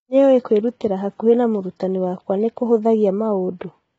nĩũĩ kwĩrutĩra hakuhi na mũrutani wakwa ni kũhũthagia maũndũ